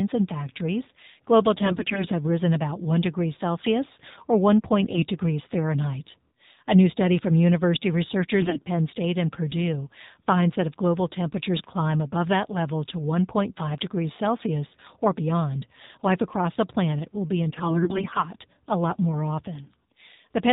and factories, global temperatures have risen about 1 degree Celsius or 1.8 degrees Fahrenheit. A new study from university researchers at Penn State and Purdue finds that if global temperatures climb above that level to 1.5 degrees Celsius or beyond, life across the planet will be intolerably hot a lot more often. The Penn